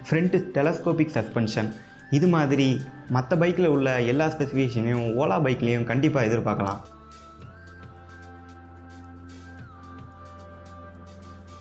front telescopic suspension இது மாதிரி மற்ற பைக்கில் உள்ள எல்லா ஸ்பெசிஃபிகேஷனையும் ஓலா பைக்லேயும் கண்டிப்பாக எதிர்பார்க்கலாம்